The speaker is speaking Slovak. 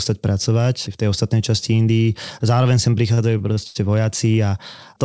ostať pracovať v tej ostatnej časti Indii. Zároveň sem prichádzajú proste vojaci a